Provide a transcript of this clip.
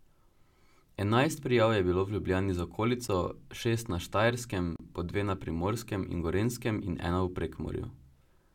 Enajst prijav je bilo v Ljubljani z okolico, šest na Štajerskem, po dve na Primorskem in Gorenjskem in ena v Prekmurju.